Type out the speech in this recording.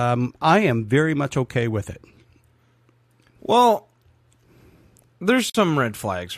um, I am very much okay with it. Well, there's some red flags,